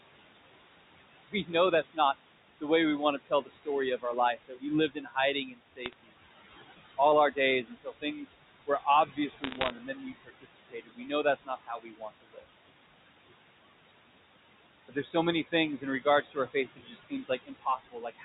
We know that's not the way we want to tell the story of our life, that we lived in hiding and safety all our days until things were obviously won and then we participated. We know that's not how we want to live. But there's so many things in regards to our faith that it just seems like impossible. Like,